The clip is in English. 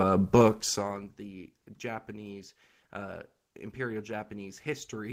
uh, books on the Japanese. Uh, Imperial Japanese history